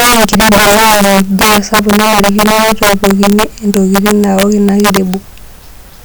Ore enkirebuk neok enkijiape sapuk nenarikino neitoipokini ntokiting' naok ina kirebuk.